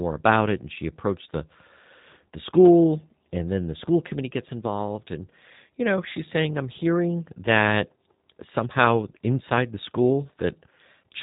more about it. And she approached the the school and then the school committee gets involved and you know she's saying i'm hearing that somehow inside the school that